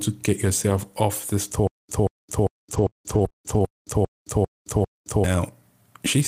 to get yourself off these thoughts. Now, she